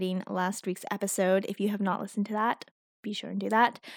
last week's episode. If you have not listened to that, be sure and do that.